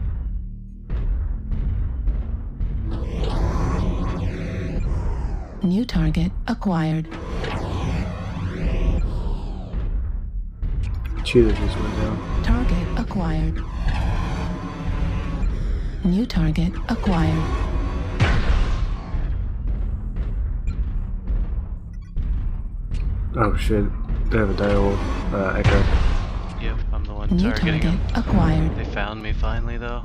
New target acquired. Two of these went down. Target acquired. New target acquired. Oh shit, they have a direwolf, uh, Echo. Yep, I'm the one New targeting target them. acquired. They found me finally though.